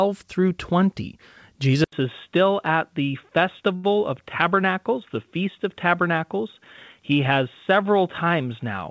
through 20. Jesus is still at the Festival of Tabernacles, the Feast of Tabernacles. He has several times now